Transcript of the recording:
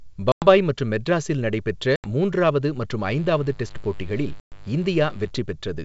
பம்பாய் மற்றும் மெட்ராஸில் நடைபெற்ற மூன்றாவது மற்றும் ஐந்தாவது டெஸ்ட் போட்டிகளில் இந்தியா வெற்றி பெற்றது.